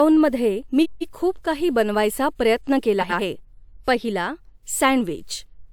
लॉउकडाऊनमध्ये मी खूप काही बनवायचा प्रयत्न केला आहे पहिला सँडविच